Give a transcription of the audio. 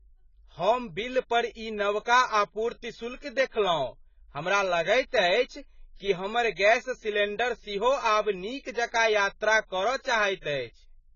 हम बिल पर ई नवका आपूर्ति शुल्क देखलहुँ। हमरा लगैत अछि कि हमर गैस सिलेंडर सेहो आब नीक जकाँ यात्रा करऽ चाहैत अछि!